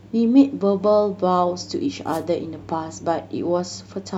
we made verbal vows to each other in the past but it was futile